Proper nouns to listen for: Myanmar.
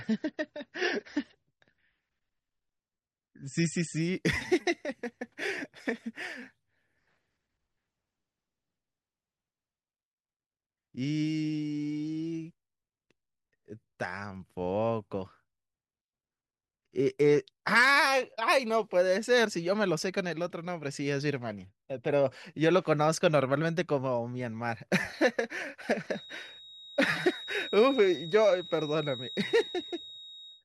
Sí, sí, sí. Y tampoco. Eh, eh, ¡ah! ay, no puede ser. Si yo me lo sé con el otro nombre, sí, es Birmania. Eh, Pero yo lo conozco normalmente como Myanmar. Uf, yo, perdóname.